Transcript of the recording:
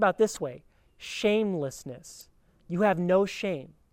about this way shamelessness. You have no shame.